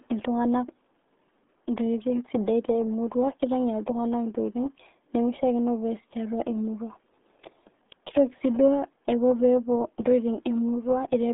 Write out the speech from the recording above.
iltung'anak, ntokitin'g sidain te murua, keiteng'en itung'anak intokiting' neimeishiakino peeas tiatua emurua. keitoki sii duo aiko pee epuo itokiting' ee murua aiteru